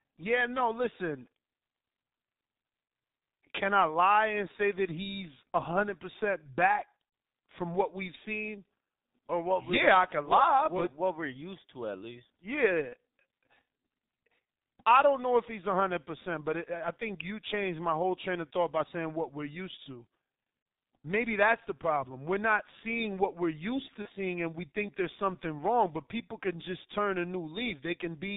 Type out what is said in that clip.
Yeah, no, listen. Can I lie and say that he's 100% back from what we've seen? Or what? We, yeah, I can lie, what, but what we're used to, at least. Yeah, I don't know if he's 100%, but it, I think you changed my whole train of thought by saying what we're used to. Maybe that's the problem. We're not seeing what we're used to seeing and we think there's something wrong, but people can just turn a new leaf. They can